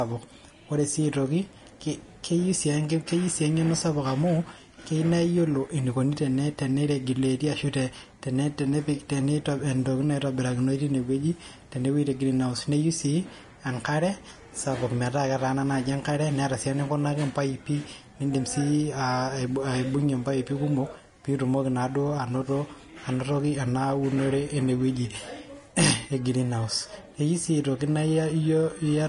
sapuk, ore sii aitoki keyieu sii engeno sapuk amu keyieu sii naa iyiolo enikoni tenei regulate ashu ntokitin naitobirainoyu teine wueji, tene wueji te greenhouse neyieu sii enkare sapuk metaa ketaana enkare, neeta sii eninkunaki irpaipi. nidim sii aibung'ie impaipi kumok, pee itumoki naaduo anoto anoto, ena unore ene wueji e greenhouse keyieu sii aitoki naa iyata